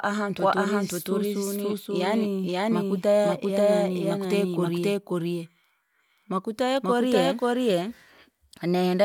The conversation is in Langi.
Kwa ahantu turi susu ni yani makuta ya- yananii makuta ya korie. Makuta ya korie, nenda